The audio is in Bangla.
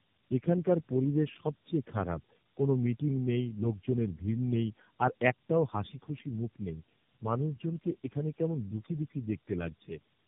এখানকার পরিবেশ সবচেয়ে খারাপ, কোন মিটিং নেই, লোকজনের ভিড় নেই আর একটাও হাসিখুশি মুখ নেই। মানুষজনকে এখানে কেমন দুখী দুখী দেখতে লাগছে।